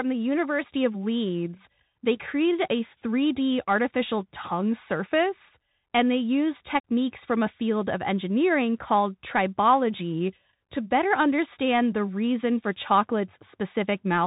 the University of Leeds, they created a 3D artificial tongue surface and they used techniques from a field of engineering called tribology to better understand the reason for chocolate's specific